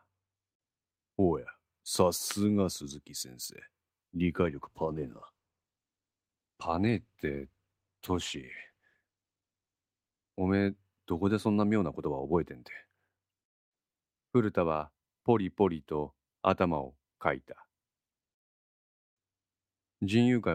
おや、さすが鈴木先生。理解力パネーな。パネーって、トシ。おめえ、どこでそんな妙なことは覚えてんて。古田は、ポリポリと頭をかいた。人友会